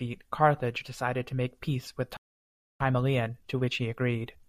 defeat Carthage decided to make peace with Timoleon, to which he agreed.